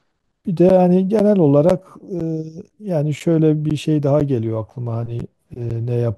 Bir de hani genel olarak e, yani şöyle bir şey daha geliyor aklıma hani e, ne